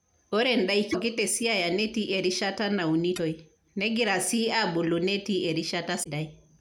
Ore ndaiki pookin te siaya netii erishata naunitoi negira sii aabulu netii erishata sidai.